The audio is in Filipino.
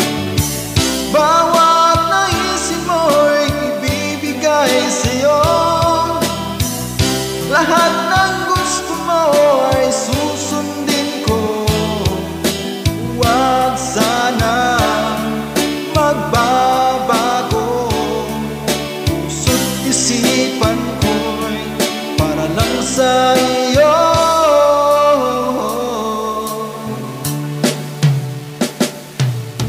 sun